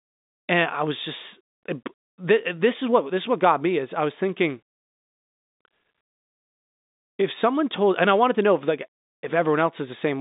And I was just th- this is what this is what got me is I was thinking if someone told and I wanted to know if like if everyone else is the same